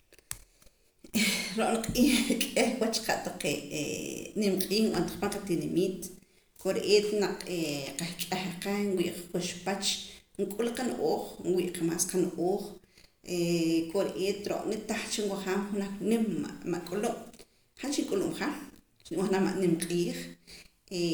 ro'na q'iij k'ieh wach qa' taqee' nimq'iij kib'antaja pan qatinimiit kore'eet naq qahk'eja qa nwii' qa quxpach nk'ula qano'ooj nwii' qa maas qano'ooj kore'eet ro'na tah cha nwajaam junaj nim ma' k'ulub' han xink'ulub'ja xnib'an janaj ma' nim q'iij